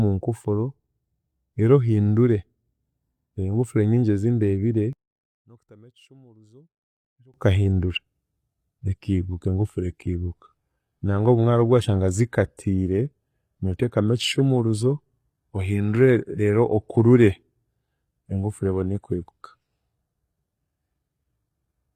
omu nkufuru reero ohindure. Enkufuru enyingi ezindeebire, n'okutamu ekishumuuruzo reero okahindura ekiiguka, enkufuru ekiiguka, nangwa obumwe hariho obworashanga zikatiire, nooteekamu ekishumuuruzo ohindure reero okurure, enkufuru ebone kwiguka.